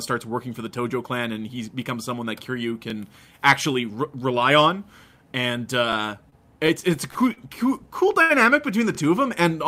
starts working for the Tojo clan and he becomes someone that Kiryu can actually re- rely on. And uh, it's it's a cool, cool, cool dynamic between the two of them. And